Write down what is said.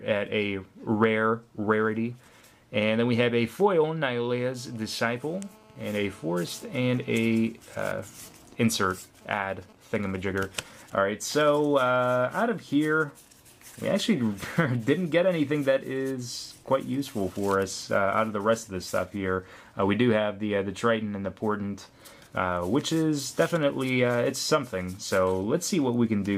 at a rare rarity. And then we have a foil Nylea's Disciple, and a forest, and a uh, insert add, thingamajigger. All right, so uh, out of here, we actually didn't get anything that is quite useful for us uh, out of the rest of this stuff here. Uh, we do have the uh, the Triton and the Portent, uh, which is definitely uh, it's something. So let's see what we can do